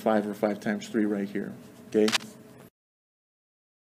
5 or 5 times 3 right here, okay?